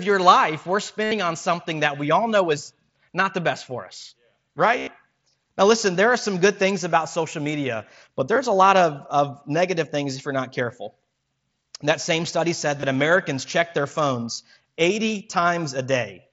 your life we're spending on something that we all know is not the best for us, right? Now, listen, there are some good things about social media, but there's a lot of, of negative things if you're not careful. That same study said that Americans check their phones 80 times a day.